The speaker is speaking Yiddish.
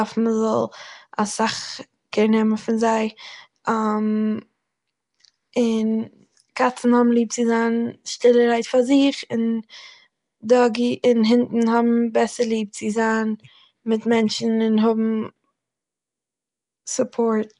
דארף מ'זאל אסאך קעיר נעמען פון זיי און קאצ'ן האבן ליב צו זיין שטילערהייט פאר זיך, און דאגי און הונטן האבן בעסער ליב צו זיין מיט מענטשען און האבן סאפארט.